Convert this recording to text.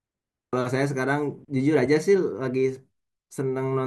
Kalau saya sekarang jujur aja sih lagi seneng